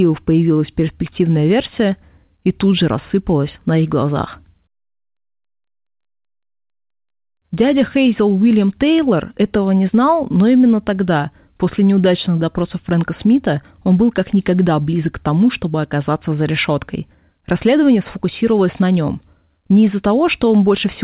появилась перспективная версия и тут же рассыпалась на их глазах. Дядя Хейзел Уильям Тейлор этого не знал, но именно тогда, после неудачных допросов Фрэнка Смита, он был как никогда близок к тому, чтобы оказаться за решеткой. Расследование сфокусировалось на нем. Не из-за того, что он больше всего